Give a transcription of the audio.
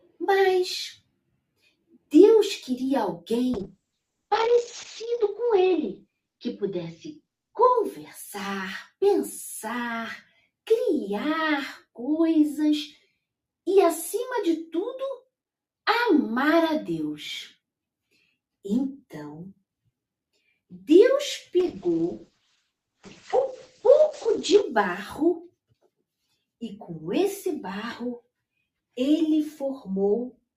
Mas Deus queria alguém parecido com ele, que pudesse conversar, pensar criar coisas e, acima de tudo, amar a Deus. Então, Deus pegou um pouco de barro e com esse barro ele formou